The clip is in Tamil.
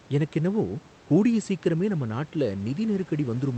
எனக்கென்னவோ கூடிய சீக்கிரமே நம்ம நாட்டுல நிதி நெருக்கடி வந்துருமோன்னு